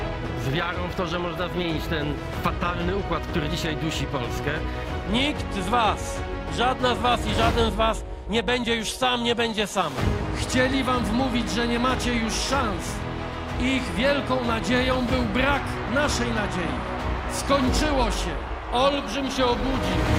Z wiarą w to, że można zmienić ten fatalny układ, który dzisiaj dusi Polskę. Nikt z was, żadna z was i żaden z was nie będzie już sam, nie będzie sam. Chcieli wam wmówić, że nie macie już szans. Ich wielką nadzieją był brak naszej nadziei. Skończyło się. Olbrzym się obudził.